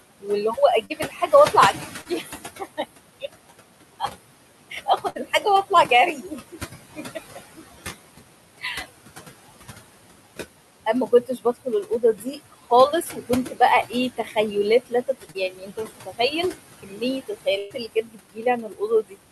واللي هو اجيب الحاجة واطلع اجري اخد الحاجة واطلع جري اما كنتش بدخل الأوضة دي خالص وكنت بقى ايه تخيلات لا تت... يعني انت مش متخيل كمية الخيالات اللي كانت بتجيلي عن الأوضة دي